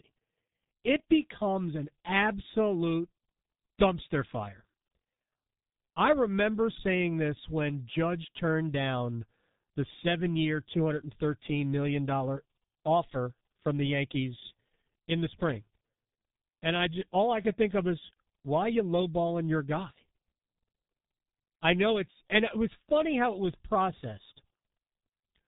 It becomes an absolute dumpster fire. I remember saying this when Judge turned down the seven year, $213 million offer from the Yankees in the spring. And I just, all I could think of is why are you lowballing your guy? I know it's, and it was funny how it was processed